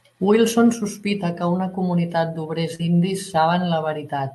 Wilson sospita que una comunitat d'obrers indis saben la veritat.